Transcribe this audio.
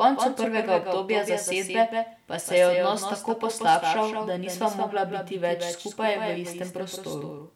Ob koncu prvega obdobja zasedbe pa se je odnos tako poslabšal, da nisva mogla biti več skupaj v istem prostoru.